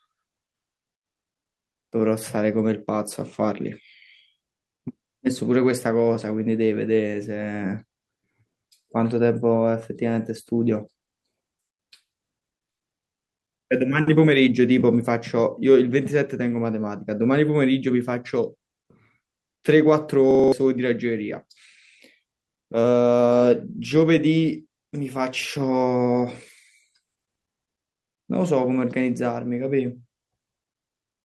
dovrò stare come il pazzo a farli. Ho messo pure questa cosa, quindi devi vedere se... quanto tempo effettivamente studio. E domani pomeriggio, tipo, mi faccio, io il 27 tengo matematica, domani pomeriggio mi faccio 3-4 ore solo di ragioneria. Eh, giovedì mi faccio, non lo so come organizzarmi, capito?